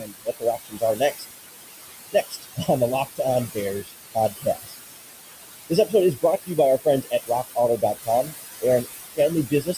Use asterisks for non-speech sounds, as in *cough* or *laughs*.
and what their options are next. Next *laughs* on the Locked On Bears podcast. This episode is brought to you by our friends at rockauto.com. They are an family business